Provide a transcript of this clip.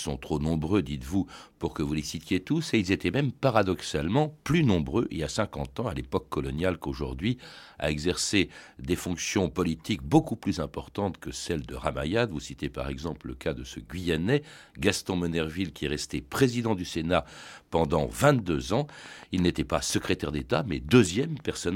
sont trop nombreux, dites-vous, pour que vous les citiez tous, et ils étaient même paradoxalement plus nombreux il y a 50 ans, à l'époque coloniale qu'aujourd'hui, à exercer des fonctions politiques beaucoup plus importantes que celles de Ramayad. Vous citez par exemple le cas de ce Guyanais, Gaston Menerville, qui est resté président du Sénat pendant 22 ans. Il n'était pas secrétaire d'État, mais deuxième personnage